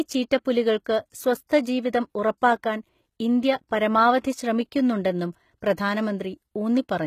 ചീറ്റപ്പുലികൾക്കു സ്വസ്ഥജീവിതം ഉറപ്പാക്കാൻ ഇന്ത്യ പരമാവധി ശ്രമിക്കുന്നുണ്ടെന്നും പ്രധാനമന്ത്രി ഊന്നിപ്പറഞ്ഞു.